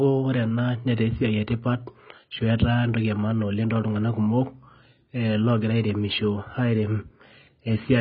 ore ena netaa esiai etipat, ashu etaa entoki emaana oleng toltung'anak kumok, logira airemisho airem esiai